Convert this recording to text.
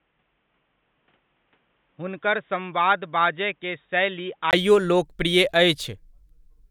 हुनकर संवाद बाजय के शैली आइयो लोकप्रिय अछि।